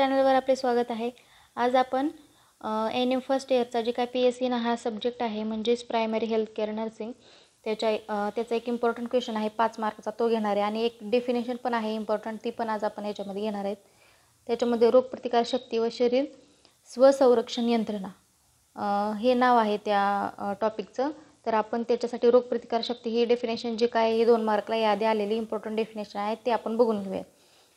चॅनलवर आपले स्वागत आहे आज आपण एन एम फर्स्ट इयरचा जे काय पी एस सी ना हा सब्जेक्ट आहे म्हणजेच प्रायमरी हेल्थ केअर नर्सिंग त्याच्या त्याचा एक इम्पॉर्टंट क्वेश्चन आहे पाच मार्कचा तो घेणार आहे आणि एक डेफिनेशन पण आहे इम्पॉर्टंट ती पण आज आपण याच्यामध्ये घेणार आहेत त्याच्यामध्ये रोगप्रतिकारशक्ती व शरीर स्वसंरक्षण यंत्रणा हे नाव आहे त्या टॉपिकचं तर आपण त्याच्यासाठी रोगप्रतिकारशक्ती ही डेफिनेशन जी काय हे दोन मार्कला यादी आलेली इम्पॉर्टंट डेफिनेशन आहे ते आपण बघून घेऊयात